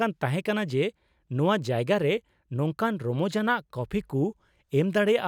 ᱛᱟᱦᱮᱠᱟᱱᱟ ᱡᱮ ᱱᱚᱣᱟ ᱡᱟᱭᱜᱟ ᱨᱮ ᱱᱚᱝᱠᱟᱱ ᱨᱚᱢᱚᱡᱟᱱᱟᱜ ᱠᱚᱯᱷᱤ ᱠᱩ ᱮᱢ ᱫᱟᱲᱮᱭᱟᱜᱼᱟ